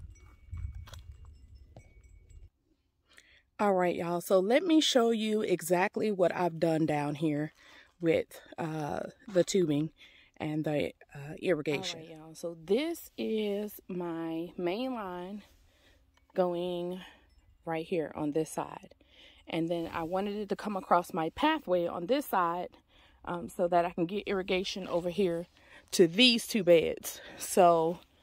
all right y'all so let me show you exactly what i've done down here with uh, the tubing and the uh, irrigation. All right, y'all. So this is my main line going right here on this side. And then I wanted it to come across my pathway on this side um, so that I can get irrigation over here to these two beds. So